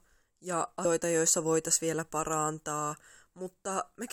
ja asioita, joissa voitaisiin vielä parantaa, mutta me